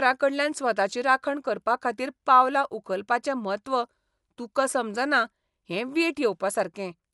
गुन्यांवकारांकडल्यान स्वताची राखण करपाखातीर पावलां उखलपाचें म्हत्व तुकां समजना हें वीट येवपासारकें.